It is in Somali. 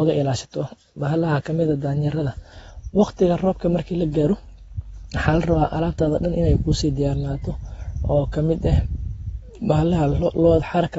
oga ilashato, bahalaha waxa kamiid ah danyerada, waqtiga roobka marki lagaro maxaa larawa alabtaada Dan in ee ku si diyarsanato, o kamiid eh bahalaha xarka